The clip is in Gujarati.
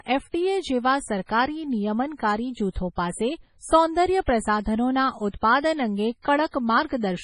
એફડીએ જેવા સરકારી નિયમનકારી જૂથો પાસે સૌદર્ય પ્રસાધનોના ઉત્પાદન અંગે કડક માર્ગદર્શિકા